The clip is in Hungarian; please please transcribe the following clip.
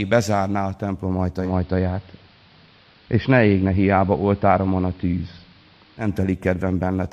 bezárná a templom ajtaját, és ne égne hiába oltáromon a tűz. Nem telik kedvem bennetek,